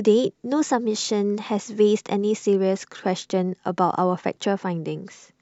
date no submission has raised any serious question about our factual findings